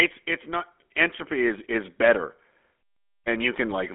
It's it's not entropy is is better, and you can like